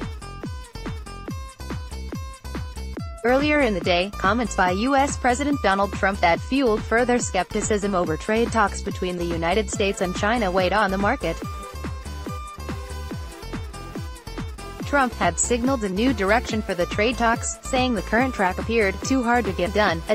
Earlier in the day, comments by U.S. President Donald Trump that fueled further skepticism over trade talks between the United States and China weighed on the market. Trump had signaled a new direction for the trade talks, saying the current track appeared too hard to get done, a